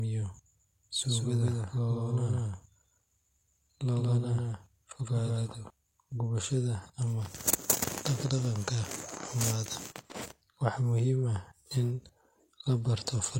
suugada, loogana fogaado gubashada ama dhadhanka xumaada. Waxaa muhiim ah in la barto